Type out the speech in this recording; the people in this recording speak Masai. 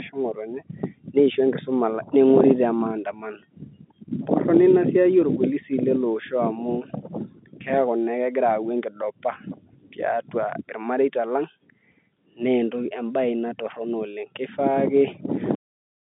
lenye neng'ori te maandamano torrono ina siai orpolisi amu keeku naa egira ayau enkidopa tiatua irmareita lang' naa entoki embaye ina torrono oleng kifaa ake ore